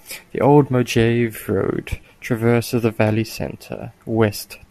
The Old Mojave Road traverses the valley center, west